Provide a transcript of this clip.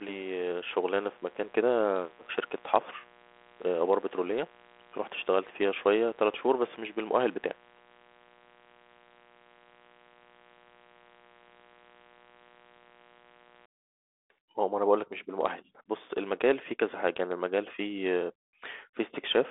لي آه، شغلانه في مكان كده في شركه حفر آه، ابار بتروليه رحت اشتغلت فيها شويه ثلاث شهور بس مش بالمؤهل بتاعي ما هو ما انا بقول لك مش بالمؤهل بص المجال فيه كذا حاجه يعني المجال فيه آه، فيه استكشاف